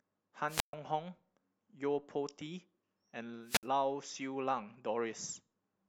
Han Yong Hong Yo Po Tee and Lau Siew Lang Doris